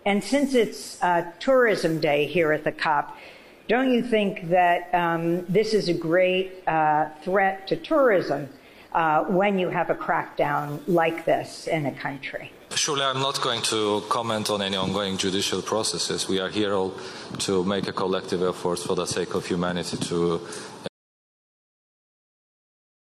And since it's uh, Tourism Day here at the COP, don't you think that um, this is a great uh, threat to tourism? uh, when you have a crackdown like this in a country. Surely I'm not going to comment on any ongoing judicial processes. We are here all to make a collective effort for the sake of humanity to